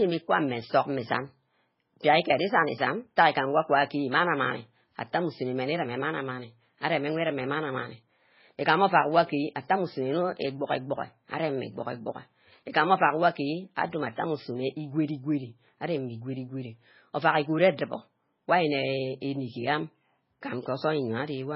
ku-ameh nsug mmeh isan, ivai kere isan-isan ntack igam wor akiba agear manna manni atteh areh usunor mmeh mani-mani areneh irumeh mani-mani igam ovack wor agear atte ammeh isumor wor ibugor-ibugor arem mmeh igbugor ibugor igam ovack wor agear adoma atte ameh isunor werre-wereh arem mma igwereh gwereh, ovack igod edubor wanneh enishi ham gam ge osume iyoi